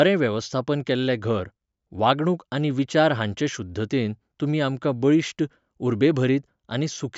बरें वेवस्थापन केल्लें घर, वागणूक आनी विचार हांचे शुध्दतेन, तुमी आमकां बळिश्ट, उर्बेभरीत आनी सुखी